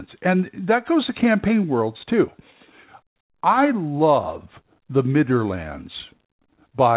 And that goes to campaign worlds too. I love The Midderlands by